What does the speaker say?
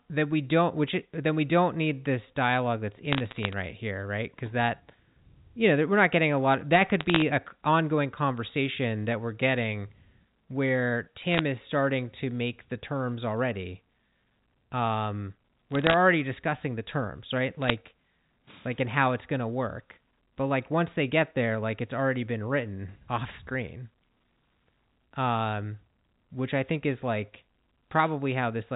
that we don't, which it, then we don't need this dialogue that's in the scene right here, right? Because that, you know, we're not getting a lot. Of, that could be a ongoing conversation that we're getting, where Tim is starting to make the terms already, um, where they're already discussing the terms, right? Like, like and how it's gonna work. But like once they get there, like it's already been written off screen um, which I think is like probably how this